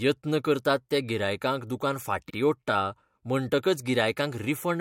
यत्न करतात त्या गिरायकांक दुकान फाटीं ओडटा म्हणटकच गिरायकांक रिफंड